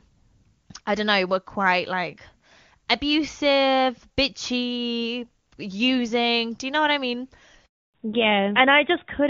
I don't know, were quite like abusive, bitchy, using. Do you know what I mean? Yeah. And I just couldn't